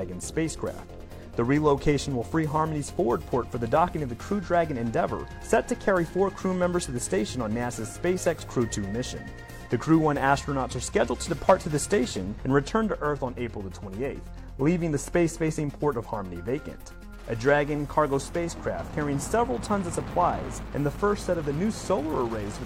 Dragon spacecraft. The relocation will free Harmony's forward port for the docking of the Crew Dragon Endeavour, set to carry four crew members to the station on NASA's SpaceX Crew 2 mission. The Crew 1 astronauts are scheduled to depart to the station and return to Earth on April the 28th, leaving the space-facing port of Harmony vacant a Dragon cargo spacecraft carrying several tons of supplies, and the first set of the new solar arrays for